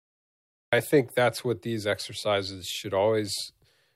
I think that's what these exercises should always